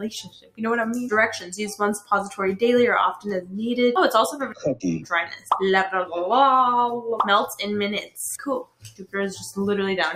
relationship. You know what I mean? Directions. Use one suppository daily or often as needed. Oh, it's also for okay. dryness. La, la, la, la, Melts in minutes. Cool. Jupiter is just literally down